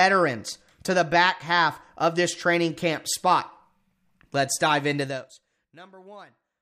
veterans to the back half of this training camp spot. Let's dive into those. Number one,